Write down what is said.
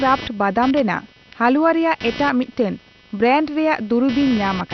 craft ᱵᱟᱫᱟᱢ ᱨᱮᱱᱟᱜ ᱦᱟᱞᱩᱣᱟ ᱨᱮᱭᱟᱜ ᱮᱴᱟᱜ ᱢᱤᱫᱴᱟᱝ ᱵᱨᱟᱱᱰ ᱨᱮᱭᱟᱜ ᱫᱩᱨᱤᱵᱤᱧ ᱧᱟᱢ